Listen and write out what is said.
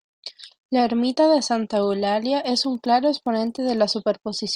La ermita de Santa Eulalia es un claro exponente de la superposición